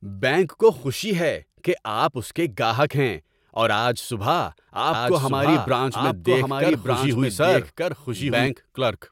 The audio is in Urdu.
بینک کو خوشی ہے کہ آپ اس کے گاہک ہیں اور آج صبح آپ کو ہماری برانچ میں دیکھ کر خوشی ہوئی، سر! (بینک کلرک)